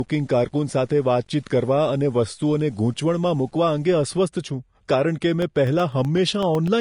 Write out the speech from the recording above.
booking કારકુન સાથે વાતચીત કરવા અને વસ્તુઓને ગૂંચવણમાં મૂકવા અંગે અસ્વસ્થ છું કારણ કે મેં પહેલાં હંમેશા ઓનલાઇન